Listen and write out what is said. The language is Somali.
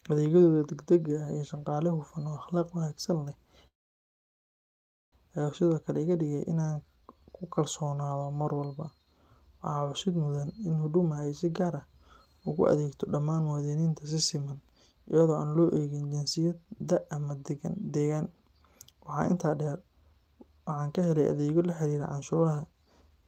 Adeegyadooda degdega ah iyo shaqaale hufan oo akhlaaq wanaagsan leh ayaa sidoo kale iga dhigay inaan ku kalsoonaado mar walba. Waxaa xusid mudan in Huduma ay si gaar ah ugu adeegto dhammaan muwaadiniinta si siman, iyadoo aan loo eegin jinsiyad, da’, ama deegaan. Waxaa intaa dheer, waxaan ka helay adeegyo la xiriira canshuuraha,